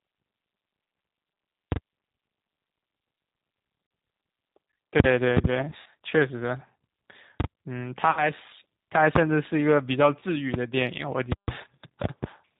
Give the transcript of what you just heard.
对对对，确实嗯，它是它还甚至是一个比较治愈的电影，我记